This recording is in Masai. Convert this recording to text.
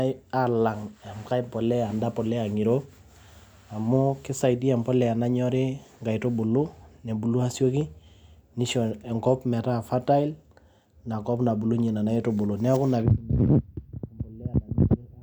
aalang enkae , en`da polea ng`iro amu keisaidia empolea nanyori nkaitubulu nebulu aasioki neisho enkop metaa fertile ina kop nabulunyie nena aitubulu. Niaku.